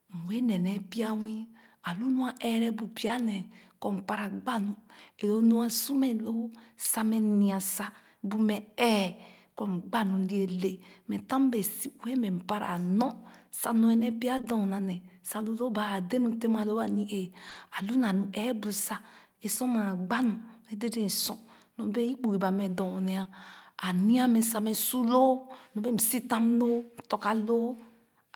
M wee ne nee pya nwii a lu nua ɛrɛ bu pya nee kɔ m parra gba nu ee lo nua su mɛ loo samɛ nya sa bu mɛ ɛɛ kɔ m gbaa nu leele mɛ tam o bee siue mɛ m parra nor sa nuen nee pya dorna nee sa lu loo ba dee nu tema loo a niee alu na nu ɛɛbu sa m sor ma gba nu a dèdèn sor nɔɔbee i kpugi ba mɛ doo mɛ a nya mɛ sa mɛ su loo nɔɔ bee m sitan loo tugah loo